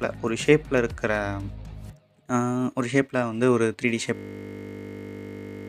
ஒரு ஷேப்பில் இருக்கிற ஒரு ஷேப்பில் வந்து ஒரு த்ரீ டி ஷேப்பில்